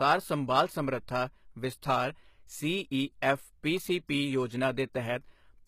ਪ੍ਰਸਾਰ ਸੰਭਾਲ ਸਮਰੱਥਾ ਵਿਸਥਾਰ ਸੀਈਐਫਪੀਸੀਪੀ ਯੋਜਨਾ ਦੇ ਤਹਿਤ